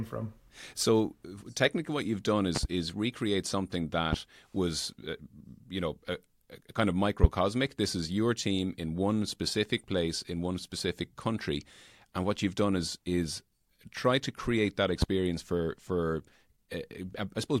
from. So technically, what you've done is is recreate something that was, uh, you know. A, a kind of microcosmic. This is your team in one specific place in one specific country, and what you've done is is try to create that experience for for uh, I suppose